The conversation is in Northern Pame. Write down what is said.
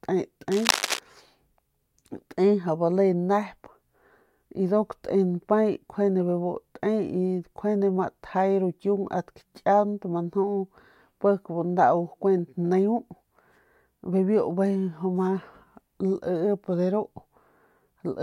te te y nduk te npay y kjuende bebu te y kjuande ma tjay ru kiung ast kakiaunt ma nju nau kuent pik neu bijiy biu ma liip